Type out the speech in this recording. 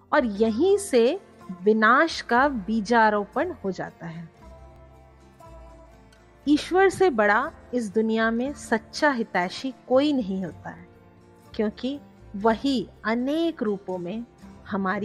और यहीं से विनाश का बीजारोपण हो जाता है ईश्वर से बड़ा इस दुनिया में सच्चा हितैषी कोई नहीं होता है क्योंकि वही अनेक रूपों में हमारी